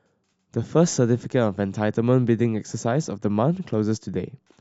the first Certificate of Entitlement bidding exercise of the month closes today